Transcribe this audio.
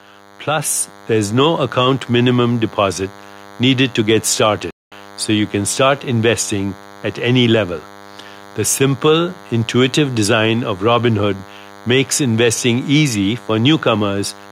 Plus, there's no account minimum deposit needed to get started, so you can start investing at any level. The simple, intuitive design of Robinhood makes investing easy for newcomers